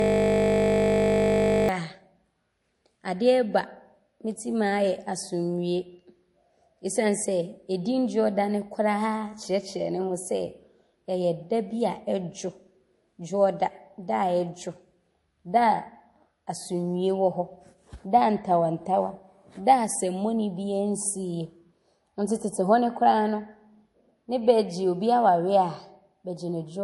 a, adeɛ a ɔba ntim aa yɛ asomdwie esiane sɛ din Dwoɔda no koraa kyerɛkyerɛ ne ho sɛ, ɔyɛ da bi a ɔdwo. Dwoɔda, da a ɔdwo. Da a asomdwie wɔ hɔ, da a ntawantawa, da a asɛmmɔne biaa nsiiɛ. Nti tete hɔ no koraa no, ne bɛɛgye bi awareɛ a ne bɛgye no